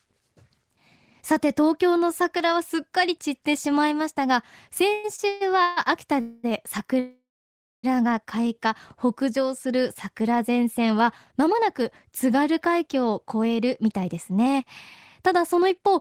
さて東京の桜はすっかり散ってしまいましたが先週は秋田で桜が開花北上する桜前線はまもなく津軽海峡を越えるみたいですねただその一方